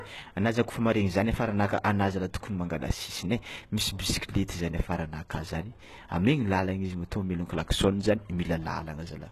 ana za kôfa maregny zany afaranao aka ana zala tôkony mangala sisiny e misy bisikleta zany afaranao aka zany amegny lalagna izy matô mamelony klakisaona zany mila lalagna zala